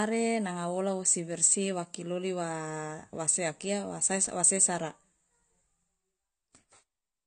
nanga wola wosi bersi wa kiloli wa wa kia wa sesara.